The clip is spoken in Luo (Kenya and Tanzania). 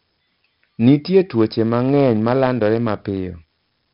Nitie tuoche mang'eny ma landore mapiyo.